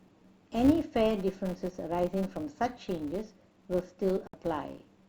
any fare difference arising from such changes will still apply